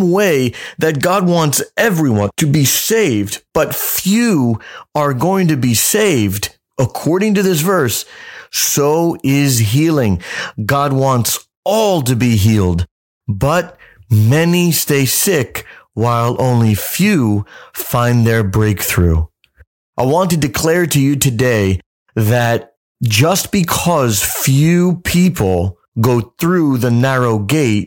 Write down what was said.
way that God wants everyone to be saved, but few are going to be saved, according to this verse, so is healing. God wants all to be healed, but many stay sick while only few find their breakthrough. I want to declare to you today that just because few people go through the narrow gate